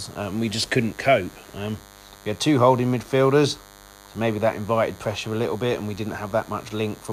and we just couldn't cope. Um, we had two holding midfielders, so maybe that invited pressure a little bit, and we didn't have that much link from